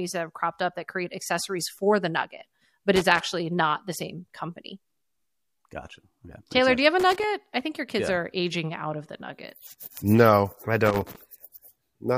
that have cropped up that create accessories for the nugget, but is actually not the same company. Gotcha. Yeah. Taylor, do you have a nugget? I think your kids yeah. are aging out of the nugget. No, I don't. Not